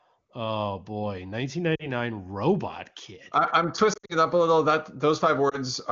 Oh boy, 1999 Robot Kid. I, am twisting it up a little. That those five words